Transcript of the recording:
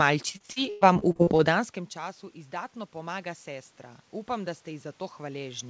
malčici vam v popoldanskem času izdatno pomaga sestra, upam, da ste ji za to hvaležni.